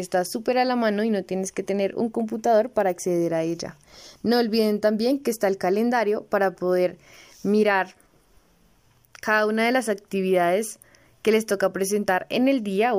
está súper a la mano y no tienes que tener un computador para acceder a ella. No olviden también que está el calendario para poder mirar cada una de las actividades que les toca presentar en el día